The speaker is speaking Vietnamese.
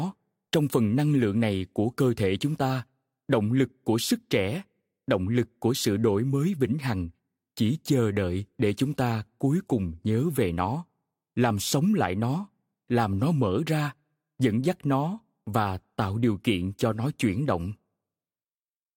trong phần năng lượng này của cơ thể chúng ta động lực của sức trẻ động lực của sự đổi mới vĩnh hằng chỉ chờ đợi để chúng ta cuối cùng nhớ về nó làm sống lại nó làm nó mở ra dẫn dắt nó và tạo điều kiện cho nó chuyển động